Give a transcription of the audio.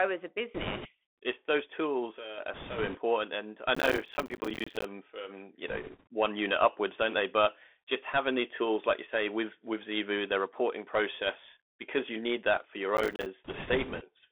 as a business. It's those tools are, are so important, and I know some people use them from you know one unit upwards, don't they? But just having these tools, like you say, with with Zeevou, their reporting process, because you need that for your owners, the statement.